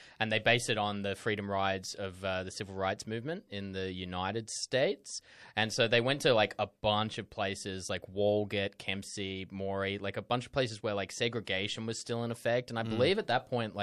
And they base it on the freedom rides of uh, the civil rights movement in the United States. And so they went to like a bunch of places like Walgett, Kempsey, Moree, like a bunch of places where like segregation was still in effect. And I mm. believe at that point,